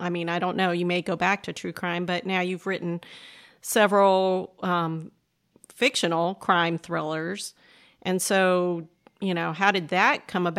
I mean, I don't know, you may go back to true crime, but now you've written several um, fictional crime thrillers. And so, you know, how did that come